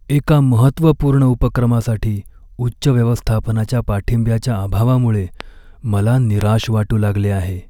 एका महत्त्वपूर्ण उपक्रमासाठी उच्च व्यवस्थापनाच्या पाठिंब्याच्या अभावामुळे मला निराश वाटू लागले आहे.